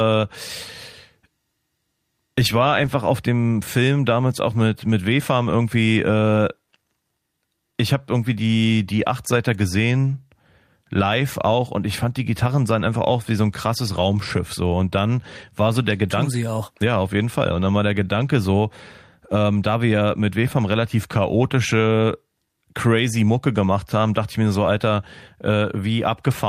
äh, ich war einfach auf dem Film damals auch mit, mit W-Farm irgendwie, äh, ich habe irgendwie die, die Achtseiter gesehen, live auch, und ich fand die Gitarren sahen einfach auch wie so ein krasses Raumschiff so. Und dann war so der Gedanke. Tun sie auch. Ja, auf jeden Fall. Und dann war der Gedanke so, ähm, da wir mit WFAM relativ chaotische crazy Mucke gemacht haben, dachte ich mir so, Alter, äh, wie abgefahren